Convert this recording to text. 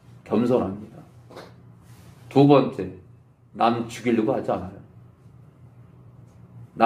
겸손합니다. 두 번째, 남 죽이려고 하지 않아요.